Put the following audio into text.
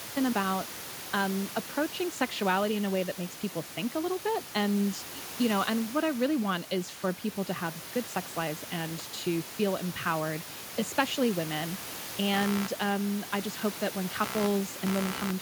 been about um, approaching sexuality in a way that makes people think a little bit. And, you know, and what I really want is for people to have good sex lives and to feel empowered, especially women. And um, I just hope that when couples and women come into